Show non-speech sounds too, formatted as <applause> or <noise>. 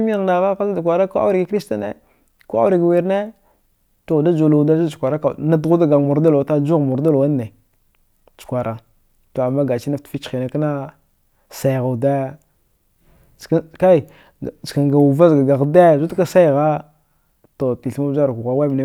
ghnagha hastada kwara ko aurega kristana ko aurega wirna to dajuwa lwawde zucha kwara, nadughudaghmur da luwata juwaghmurda lwanne chakwara, amma gasinan ftafich hina kna saigha wuda <hesitation> kai nchanga wuva zga ghde zudka saigha to tithma vjarnotghuwa